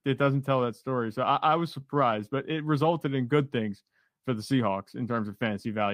it doesn't tell that story. So I, I was surprised, but it resulted in good things for the Seahawks in terms of fantasy value